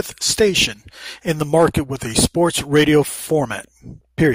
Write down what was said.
fifth station in the market with a sports radio format.